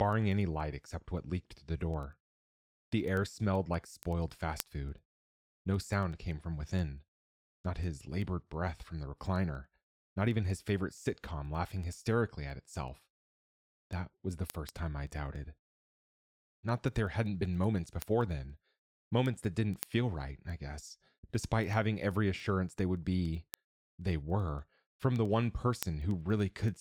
barring any light except what leaked through the door. The air smelled like spoiled fast food. No sound came from within, not his labored breath from the recliner, not even his favorite sitcom laughing hysterically at itself. That was the first time I doubted. Not that there hadn't been moments before then, moments that didn't feel right, I guess, despite having every assurance they would be, they were, from the one person who really could